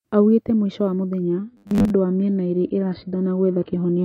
Augĩte mũico wa mũthenya nĩ ũndũ wa mĩena ĩrĩ ĩraciadana gũetha kĩhonĩa